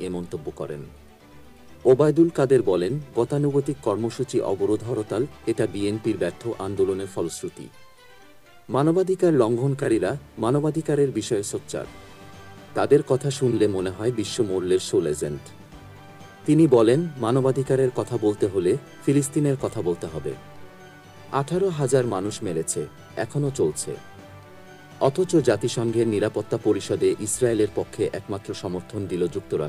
এ মন্তব্য করেন ওবায়দুল কাদের বলেন গতানুগতিক কর্মসূচি অবরোধ হরতাল এটা বিএনপির ব্যর্থ আন্দোলনের ফলশ্রুতি মানবাধিকার লঙ্ঘনকারীরা মানবাধিকারের বিষয়ে সোচ্চার তাদের কথা শুনলে মনে হয় বিশ্ব মূল্যের এজেন্ট তিনি বলেন মানবাধিকারের কথা বলতে হলে ফিলিস্তিনের কথা বলতে হবে আঠারো হাজার মানুষ মেরেছে এখনও চলছে অথচ জাতিসংঘের নিরাপত্তা পরিষদে ইসরায়েলের পক্ষে একমাত্র সমর্থন দিল যুক্তরাষ্ট্র